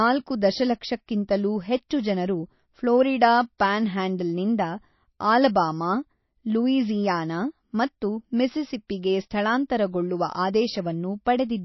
ನಾಲ್ಕು ದಶಲಕ್ಷಕ್ಕಿಂತಲೂ ಹೆಚ್ಚು ಜನರು‌ ಫ್ಲೋರಿಡಾ ಪ್ಯಾನ್‌ಹ್ಯಾಂಡಲ್‌ನಿಂದ ಆಲಬಾಮಾ, ಲೂಯೀಜಿ಼ಯಾನ ಮತ್ತು ಮಿಸ್ಸಿಸ್ಸಿಪ್ಪಿಗೆ ಸ್ಥಳಾಂತರಗೊಳ್ಳುವ ಆದೇಶವನ್ನು ಪಡೆದಿದ್ದಾರೆ.